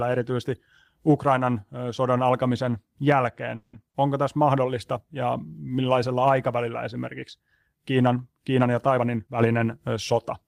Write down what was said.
erityisesti Ukrainan sodan alkamisen jälkeen. Onko tässä mahdollista ja millaisella aikavälillä esimerkiksi Kiinan, Kiinan ja Taivanin välinen sota?